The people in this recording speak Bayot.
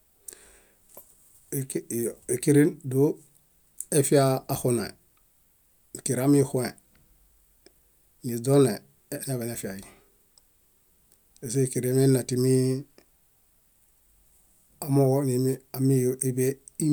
Ékeren dóo efiakunae ékereamikũe, niźonee eñaḃanefiai ázoekeren enatimi amooġo nami amiḃe